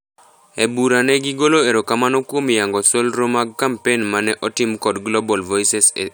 Ebura ne gigolo erokamano kuom yango solro mag kampen mane otim kod global Voices